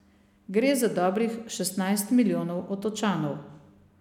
Gre za dobrih šestnajst milijonov Otočanov.